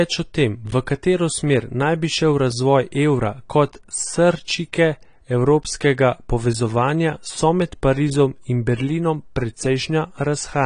več, o tem, v katero smer naj bi šel razvoj evra kot srčike evropskega povezovanja, so med Parizom in Berlinom precejšnja razhajanja.